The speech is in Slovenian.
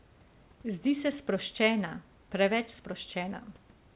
Zdi se sproščena, preveč sproščena.